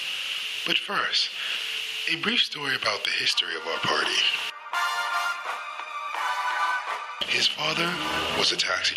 But first, a brief story about the history of our party. His father was a taxi